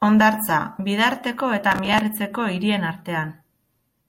Hondartza, Bidarteko eta Miarritzeko hirien artean.